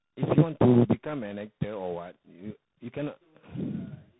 if you want to become an actor or what you you cannot